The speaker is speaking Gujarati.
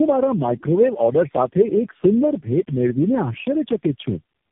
હું મારા માઇક્રોવેવ ઓર્ડર સાથે એક સુંદર ભેટ મેળવીને આશ્ચર્યચકિત છું.